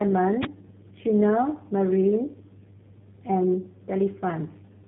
Lemon Chutney Mary and Delifrance